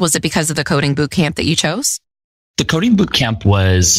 Was it because of the coding boot camp that you chose? The coding boot camp was